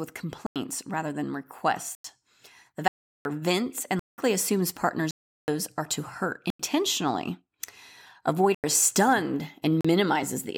with complaints rather than requests. The vacillator vents and likely assumes partner's motives are to hurt intentionally. Avoider is stunned and minimizes the